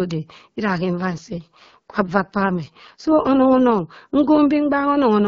ade, ira hin vaa nsii e kwa vaa pam e so, ọnọng ọnọng. Nhong bii ngbak ọnọng